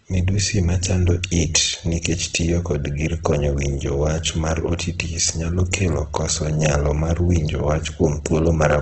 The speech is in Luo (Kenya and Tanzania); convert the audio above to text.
Midusi ma chando it nikech tiyo kod gir konyo winjo wach mar 'otitis' nyalo kelo koso nyalo mar winjo wach kuom thuolo ma